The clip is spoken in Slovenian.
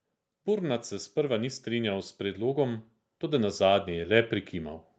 Burnat se sprva ni strinjal s predlogom, toda nazadnje je le prikimal.